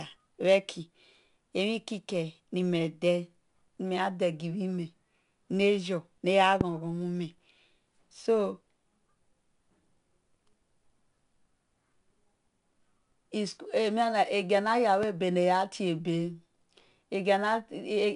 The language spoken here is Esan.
bheki ni meh de ni meh yan de gi bhi meh nayor na gha ghon-ghon- ni me-so egianu tiebe egiana